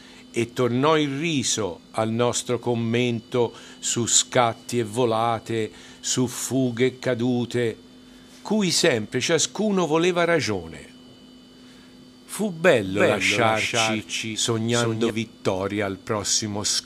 e tornò il riso al nostro commento su scatti e volate, su fughe e cadute, cui sempre ciascuno voleva ragione. Fu bello lasciarci sognando vittoria al prossimo